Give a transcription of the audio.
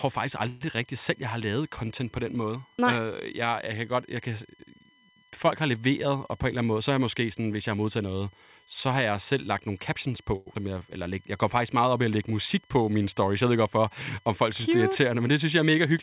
tror faktisk aldrig rigtigt selv, jeg har lavet content på den måde. Nej. Øh, jeg, jeg kan godt... Jeg kan, folk har leveret, og på en eller anden måde, så er jeg måske sådan, hvis jeg har modtaget noget, så har jeg selv lagt nogle captions på, som jeg, eller læg, jeg går faktisk meget op i at lægge musik på mine stories. Jeg ved godt for, om folk synes, Cute. det er irriterende, men det synes jeg er mega hyggeligt,